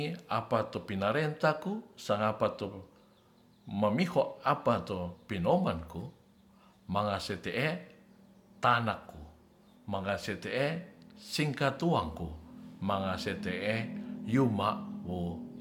apate pinarentaku sangapatu mamiho apato pinomanku mangasete'e tanaku mangase te'e singkatuangku mangase te'e yuma'wo